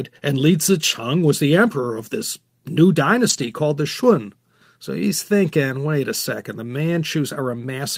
and Li Zicheng was the emperor of this new dynasty called the Shun. So he's thinking, wait a second, the Manchus are amassing